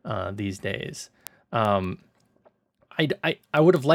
Uh, these days, um, I, I I would have liked